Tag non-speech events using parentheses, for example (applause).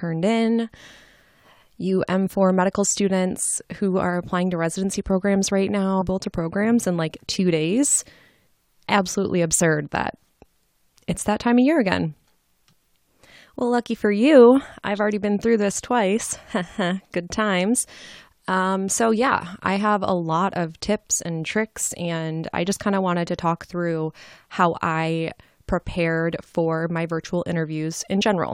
turned in. You M4 medical students who are applying to residency programs right now, visible to programs in like two days. Absolutely absurd that it's that time of year again. Well, lucky for you, I've already been through this twice. (laughs) Good times. Um, so, yeah, I have a lot of tips and tricks, and I just kind of wanted to talk through how I prepared for my virtual interviews in general.